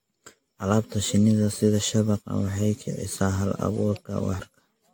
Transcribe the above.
Alaabta shinnida sida shabagga waxay kicisaa hal-abuurka wax-soo-saarka.